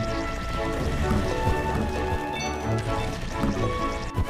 Come